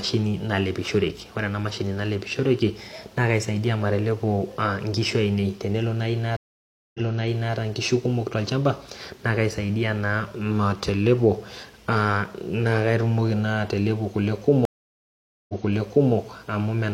nalepishoreki, naa kaisaidia matelepo inkishu ainei tenelo naaji metaa kaata inkishu kumok tolchamba naa kaisaidia naaji matelepo naa katumoki naaji atelepu kule kumok, amu